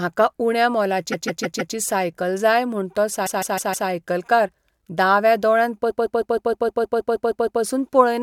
म्हाका उण्या मोलाची सायकल जाय म्हूण तो सायकलकार दाव्या दोळ्यान पासून पळयना